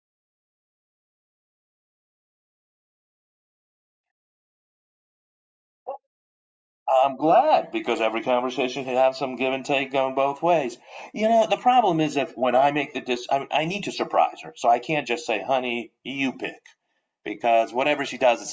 I'm glad because every conversation can have some give and take going both ways. You know, the problem is if when I make the dis, I, I need to surprise her, so I can't just say, "Honey, you pick," because whatever she does, it's